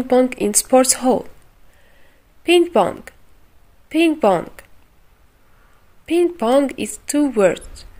pong in sports hall. Ping pong, ping pong. Ping pong is two words,